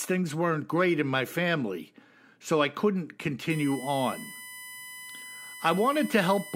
things weren't great in my family, so I couldn't continue on. I wanted to help